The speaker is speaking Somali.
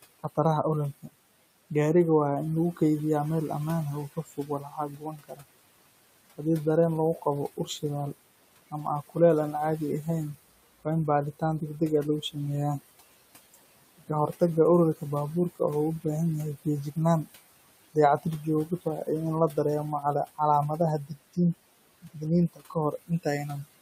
khataraha ololka. Gaariga waa in lagu keydiyaa meel ammaan ah oo ka fog walxaha guban kara. Haddii dareen lagu qabo ur shidaal ama kuleyl aan caadi ahayn, waa in baadhitaan degdeg ah lagu sameeyaa. Ka hortagga ololka baburka wuxuu u baahan yahay feejignaan, dayactir joogto ah iyo in la dareemo calaamadaha digniinta kahor intaanay